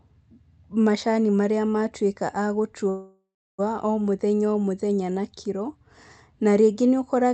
macani marĩa matuĩka a gũtua o mũthenya o mũthenya na kiro, na rĩngĩ nĩũkoraga